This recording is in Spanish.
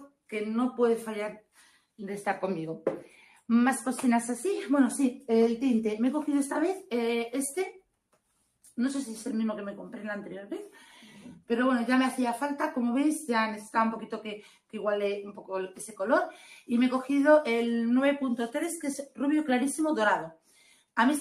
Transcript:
que no puede fallar de estar conmigo. Más cocinas así. Bueno, sí, el tinte. Me he cogido esta vez eh, este. No sé si es el mismo que me compré la anterior vez. Pero bueno, ya me hacía falta, como veis, ya necesitaba un poquito que, iguale un poco ese color. Y me he cogido el 9.3, que es rubio clarísimo dorado. A mí